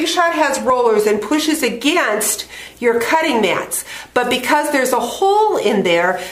Shot has rollers and pushes against your cutting mats. But because there's a hole in there,